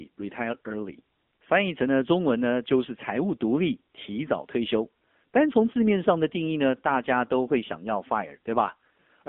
Retire Early。翻译成呢中文呢，就是财务独立、提早退休。单从字面上的定义呢，大家都会想要 “fire”，对吧？